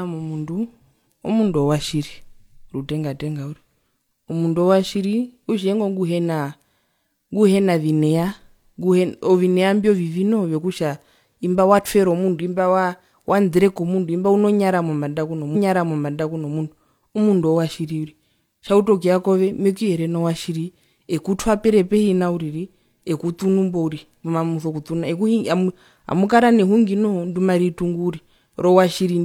momundu rutenga tenga uriri, omundu wowatjiri okutja eengwi nguhenaa nguhena vineya ovina imbyo vivi noho imbi vyokutja imba watwere omundu imba wandereke omundu imba unonyara mombanda kuno mundu, omundu wowatjiri uriri tjautu okuya kove mekuyere nowatjiri ekutwapere pehi nao uriri mbimamuso kutuna amukara nehungi noho ndimaritunu rowatjiri